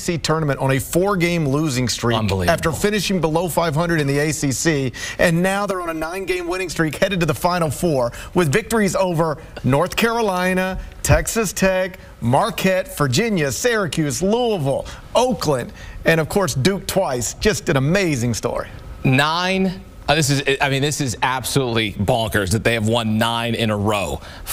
tournament on a four-game losing streak after finishing below 500 in the ACC, and now they're on a nine-game winning streak headed to the Final Four with victories over North Carolina, Texas Tech, Marquette, Virginia, Syracuse, Louisville, Oakland, and of course Duke twice. Just an amazing story. Nine uh, this is, I mean, this is absolutely bonkers that they have won nine in a row.